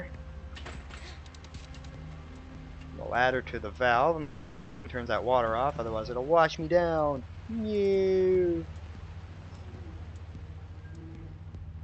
The ladder to the valve. I'm turns that water off, otherwise it'll wash me down. New.